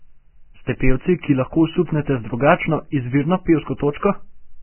Ste pevci, ki lahko osupnete z drugačno, izvirno pevsko točko?